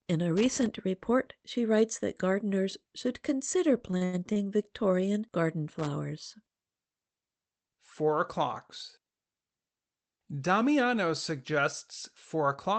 In a recent report, she writes that gardeners should consider planting Victorian garden flowers. Four o'clocks. Damiano suggests four o'clocks